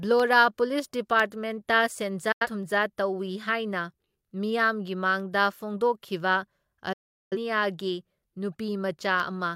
Vlora police ꯗꯤꯄꯥꯔꯠꯃꯦꯟꯠꯇ ꯁꯦꯟꯖꯥ ꯊꯨꯝꯖꯥ ꯇꯧꯢ ꯍꯥꯢꯅ ꯃꯤꯌꯥꯝꯒꯤ ꯃꯥꯡꯗ ꯐꯣꯡꯗꯣꯛꯈꯤꯕ ꯑꯜꯚꯦꯅꯤꯌꯥꯒꯤ ꯅꯨꯄꯤꯃꯆꯥ ꯑꯃ